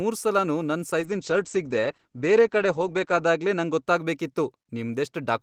ಮೂರ್ಸಲನೂ ನನ್ ಸೈಜಿ಼ನ್ ಷರ್ಟ್ ಸಿಗ್ದೇ ಬೇರೆ ಕಡೆ ಹೋಗ್ಬೇಕಾದಾಗ್ಲೇ ನಂಗ್ ಗೊತ್ತಾಗ್ಬೇಕಿತ್ತು ನಿಮ್ದೆಷ್ಟ್